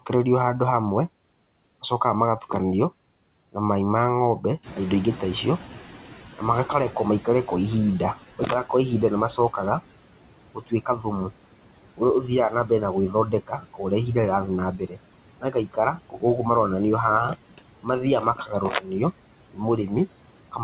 gũcokererio handu hamwe, nĩmacokaga magatukanio na mai ma ng'ombe, na indo ingĩ ta icio na makarekwo maikare kwa ihinda. Maikara kwa ihinda nĩmacokaga gũtuĩka thumu ũrĩa ũthiyaga na mbere na gwĩthondeka o ũrĩa ihinda rĩrathiĩ na mbere. Magaikaikara ta ũguo maronanio haha na nĩmathiyaga makagarũranio nĩ mũrĩmi